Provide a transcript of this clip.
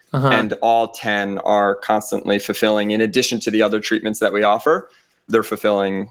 Uh-huh. And all 10 are constantly fulfilling, in addition to the other treatments that we offer, they're fulfilling